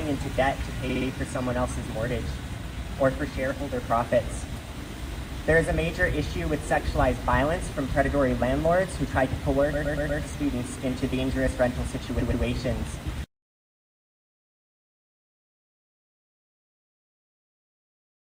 into debt to pay for someone else's mortgage or for shareholder profits. There is a major issue with sexualized violence from predatory landlords who try to coerce students into dangerous rental situations.